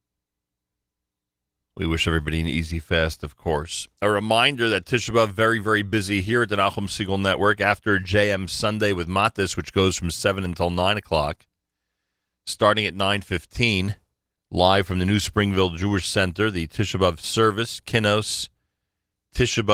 we wish everybody an easy fast, of course. A reminder that Tisha B'av very very busy here at the Nachum Segal Network after JM Sunday with Matis, which goes from seven until nine o'clock, starting at nine fifteen. Live from the New Springville Jewish Center, the Tisha B'av service, Kinos, Tisha